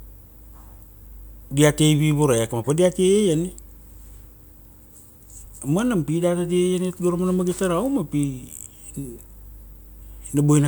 dia tia i vuvureke ma pa dia tia iaiania. Ma nam pi data ti iaian iat go ra mana magit ta ra a uma pi na boina